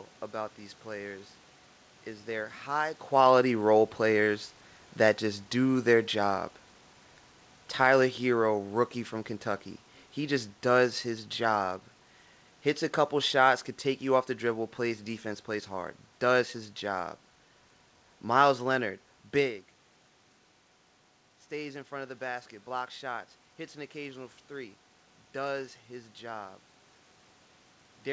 about these players is they're high quality role players that just do their job. Tyler Herro, rookie from Kentucky, he just does his job. Hits a couple shots, could take you off the dribble, plays defense, plays hard, does his job. Meyers Leonard, big, stays in front of the basket, blocks shots, hits an occasional three, does his job. Derrick